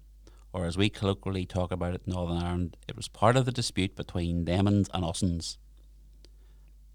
or as we colloquially talk about it in Northern Ireland, it was part of the dispute between themins and usins.